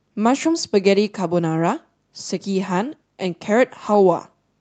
Mushroom Spaghetti Carbonara Sekihan and Carrot Halwa